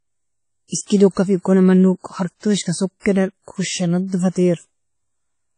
isked okafikon amanog khartoshka sokida rosha nadifatiro,